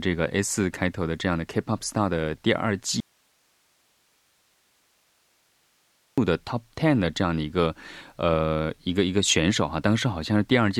这个 A 四开头的这样的 K-pop Star 的第二季，幼的 Top Ten 的这样的一个。呃，一个一个选手哈，当时好像是第二季